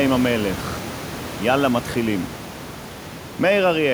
עם המלך. יאללה, מתחילים. מאיר אריאל,